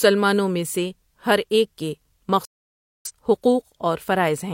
مسلمانوں میں سے ہر ایک کے مخصوص حقوق اور فرائض